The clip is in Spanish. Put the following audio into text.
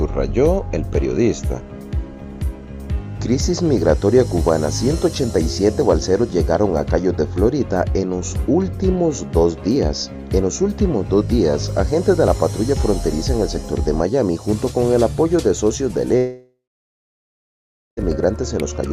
subrayó el periodista. Crisis migratoria cubana, 187 balseros llegaron a Cayos de Florida en los últimos dos días. En los últimos dos días, agentes de la patrulla fronteriza en el sector de Miami, junto con el apoyo de socios de LE, migrantes en los Cayos